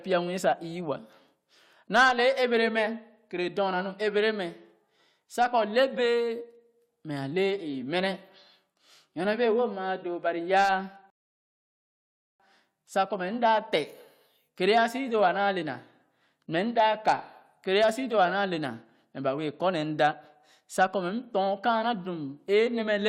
pya muli sa ii wa naa le e ̄ ɛbɛrɛ mɛ a léé ee-mene nyorne bee-wo maa doo Bani yaa sa kɔ m da te kéére a si doo a naa le na mɛ m da ka kɛɛre a si doo a naa le na mɛ ba wɛɛ kɔ ne mda sa kɔ m tɔn kaana dum e ̄ ne me le